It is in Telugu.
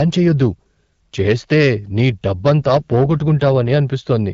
చేయొద్దు. చేస్తే, నీ డబ్బంతా పోగొట్టుకుంటావని అనిపిస్తోంది.